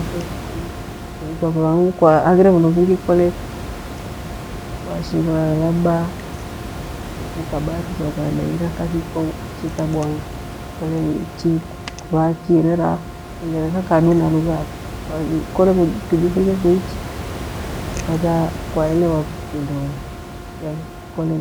ijifunza thi kivichwa kyo hangu kwarera vindo vingi kole nchi vachirera kingeretha kadu na rugha yoro kole kujifunzie kuichi kwaelewa findo kole